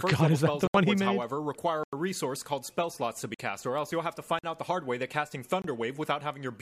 First God, level spells and upwards, however, require a resource called spell slots to be cast, or else you'll have to find out the hard way that casting Thunderwave without having your